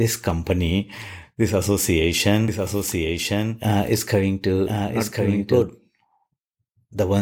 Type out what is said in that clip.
this company, this association uh, is going to not do you good. The ones